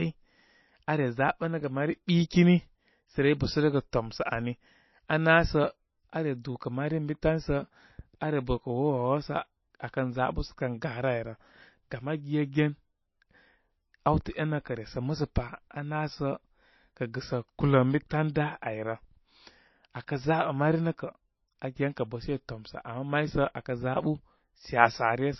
Are zaɓənəgə mari ɓikini sə re ésərəgə tomsə ani. Aná sə, are dúkə mari ən bi tansə, are bə kə wó wó wó sə akən zaɓu sə kən garə áyrə. Gam agegen, áwtə énə kə resə musə pa aná sə kə gɨsə kulə ən bi tan dá áyrə. Akə zaɓə mari nə kə aa ge ən kə bəse tomsə. Ama may sə akə zaɓu siyasa ryə